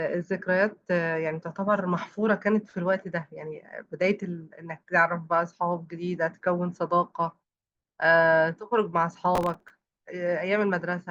الذكريات آه، يعني تعتبر محفورة كانت في الوقت ده يعني بداية ال- إنك تعرف بقى أصحاب جديدة تكون صداقة آه، تخرج مع أصحابك آه، أيام المدرسة